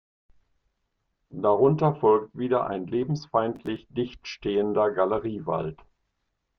Darunter folgt wieder ein lebensfeindlich dicht stehender Galeriewald.